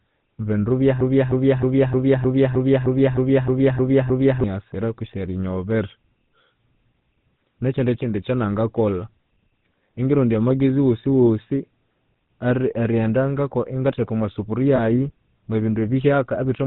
nibindu byahayi iyikanyighasira kwisi erinyighobera. Nekyindi kyindu ekyanangakolha, ingindirondya amagesi woswosi erighenda ingatheka omwasuburu yayi mwabindu ebihyaka ebithe